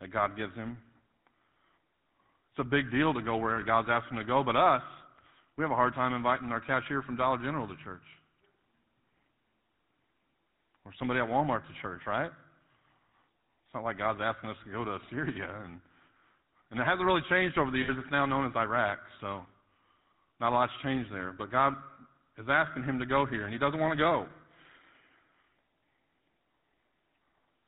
that God gives him. It's a big deal to go where God's asked him to go, but us, we have a hard time inviting our cashier from Dollar General to church or somebody at Walmart to church, right? It's not like God's asking us to go to Assyria, And, and it hasn't really changed over the years. It's now known as Iraq, so not a lot's changed there. But God is asking him to go here, and he doesn't want to go.